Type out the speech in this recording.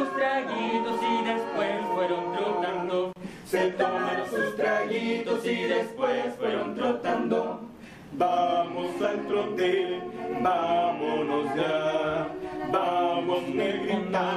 traguitos y se tomaron sus traguitos y después fueron trotando. Vamos al trote, vámonos ya, vamos negrita,